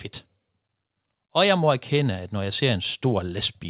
fedt. Og jeg må erkende, at når jeg ser en stor lastbil